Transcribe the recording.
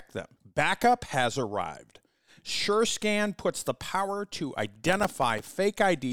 them. Backup has arrived. SureScan puts the power to identify fake IDs